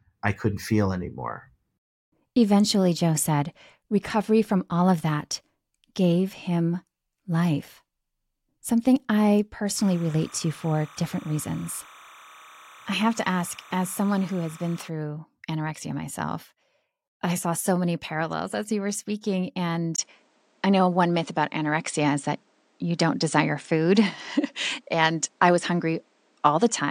I couldn't feel anymore. Eventually, Joe said, recovery from all of that gave him life. Something I personally relate to for different reasons. I have to ask, as someone who has been through anorexia myself, I saw so many parallels as you were speaking. And I know one myth about anorexia is that you don't desire food. and I was hungry all the